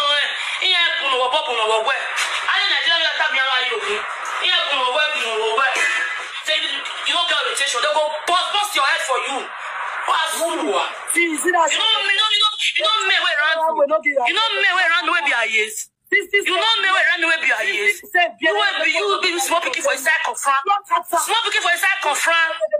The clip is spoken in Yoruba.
àwọn ẹ̀ yíyan ẹ̀kùn lọ́wọ́ bọ́ọ̀kùn lọ́wọ́ wẹ̀ ayé nàìjíríà yóò tàbí ara ayé òkun yíyan ẹ̀kùn lọ́wọ́ ẹ̀kùn lọ́wọ́ wẹ̀ say you no get orientation they go burst burst your head for you wá You know, you know, you know, you no men wey round you You know men wey round wey be ayes. You know me where me where be a yes. You will be you be small picking for inside confront. Small picking ah, for inside confront.